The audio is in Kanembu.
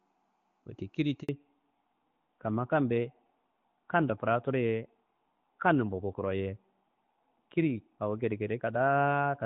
Wette Kiri ti kamma kambe ye, kamdo furaturu ye, kanunbo bo ti koro ye. Kiri awo gedegede kadaa